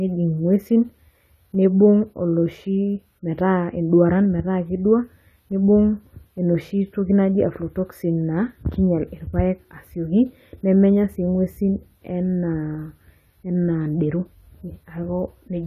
nejing' ng'uesin nibung' oloshi metaa enduaran metaa kedua nibung' enoshi toki naji aflotoxin naa kiinyal irpaek asioki nemenya sii ng'uesi enaa enaa nderok, neeku neija